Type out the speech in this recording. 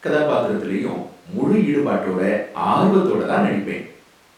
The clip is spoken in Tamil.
கதாபாத்திரத்துலையும் முழு ஈடுபாடோட ஆர்வத்தோட தான் நடிப்பேன்.